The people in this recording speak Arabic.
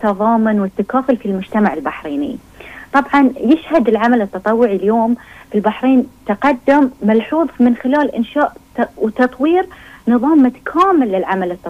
التضامن والتكافل في المجتمع البحريني. طبعا يشهد العمل التطوعي اليوم في البحرين تقدم ملحوظ من خلال انشاء وتطوير نظام متكامل للعمل